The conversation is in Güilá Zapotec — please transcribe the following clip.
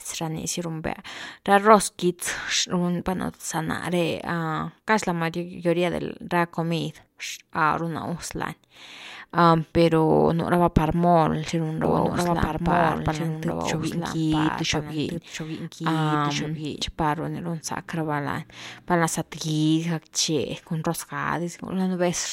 casi ra ni zy run’ve ra roz quitz, bueno za nare, casi de la mayoría de ra comid runa gus lani pero nú rava par moly si run rava gus lani par th xobginy gidy th xob giny, ¿xi par ru gy run zack rava lani? Lan’na za th gidy gackche cun roz ga dis, gula nú vez